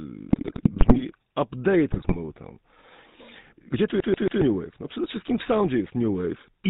brzmi updated Motown. Gdzie tu New Wave? No przede wszystkim w soundzie jest New Wave